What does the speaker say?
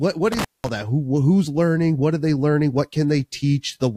what what that? Who who's learning? What are they learning? What can they teach? The